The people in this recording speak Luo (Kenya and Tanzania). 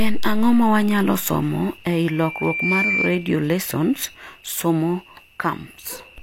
en ango mawanyalo somo ei lokruok mar radio lessons, somo camps